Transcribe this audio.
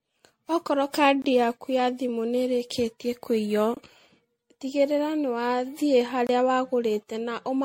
Okorwo kandi yaku ya thimũ nĩrĩkĩtie kũiywo, tigĩrĩra nĩwathiĩ harĩa wagũrĩte na